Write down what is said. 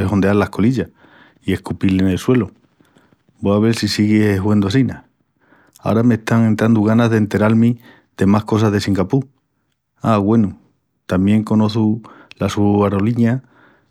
hondeal las colillas i escupil en el suelu. Vó a vel si sigui huendu assina. Ara m'están entrandu ganas d'enteral-mi de más cosas de Singapur. A güenu, tamién conoçu la su arolinia,